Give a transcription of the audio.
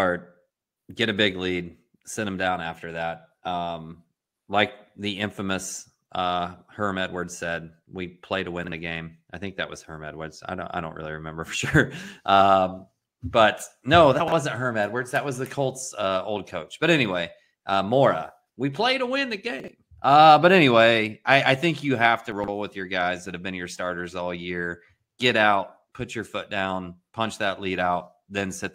start, get a big lead, send them down after that. Um, like the infamous uh, Herm Edwards said we play to win the game. I think that was Herm Edwards. I don't I don't really remember for sure. Um, but no, that wasn't Herm Edwards. That was the Colts uh, old coach. But anyway, uh, Mora, we play to win the game. Uh, but anyway, I, I think you have to roll with your guys that have been your starters all year. Get out, put your foot down, punch that lead out, then sit